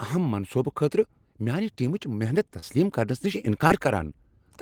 اہم منصوبہ خٲطرٕ میانہِ ٹیمٕچ محنت تسلیم کرنس نشہ انکار کران